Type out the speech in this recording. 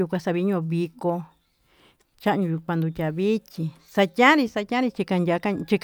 kaxa iño viko, chanuu kua vichí xayani xayani chikan ya'a xaña'a